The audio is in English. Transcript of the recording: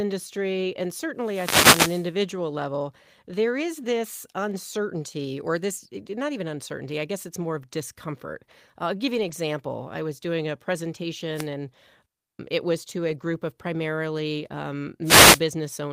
industry, and certainly I think on an individual level, there is this uncertainty or this not even uncertainty. I guess it's more of discomfort. I'll give you an example. I was doing a presentation and it was to a group of primarily um, male business